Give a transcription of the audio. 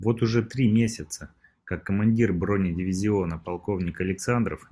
Вот уже три месяца, как командир бронедивизиона полковник Александров